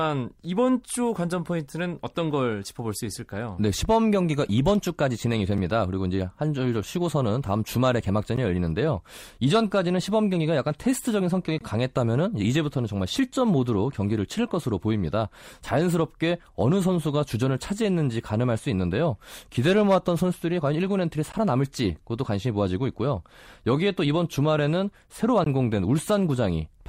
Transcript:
이번 주 관전 포인트는 어떤 걸 짚어볼 수 있을까요? 네, 시범 경기가 이번 주까지 진행이 됩니다. 그리고 이제 한 주일 쉬고서는 다음 주말에 개막전이 열리는데요. 이전까지는 시범 경기가 약간 테스트적인 성격이 강했다면은 이제부터는 정말 실전 모드로 경기를 치를 것으로 보입니다. 자연스럽게 어느 선수가 주전을 차지했는지 가늠할 수 있는데요. 기대를 모았던 선수들이 과연 1군 엔트리 살아남을지 그것도 관심이 모아지고 있고요. 여기에 또 이번 주말에는 새로 완공된 울산 울산구장이